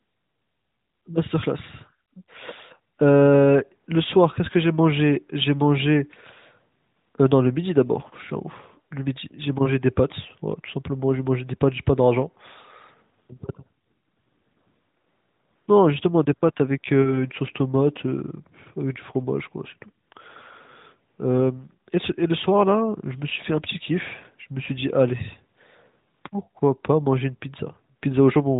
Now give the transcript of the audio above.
Masterclass. Euh, le soir, qu'est-ce que j'ai mangé? J'ai mangé. Euh, non, le midi d'abord. Je suis un ouf. Le midi, j'ai mangé des pâtes. Voilà, tout simplement, j'ai mangé des pâtes, j'ai pas d'argent. Non, justement, des pâtes avec euh, une sauce tomate, euh, avec du fromage, quoi, c'est tout. Euh, et, ce- et le soir, là, je me suis fait un petit kiff. Je me suis dit, allez, pourquoi pas manger une pizza? Pizza au jambon.